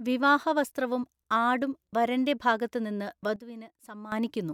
വിവാഹ വസ്ത്രവും ആഡും വരൻ്റെ ഭാഗത്തു നിന്ന് വധുവിന് സമ്മാനിക്കുന്നു.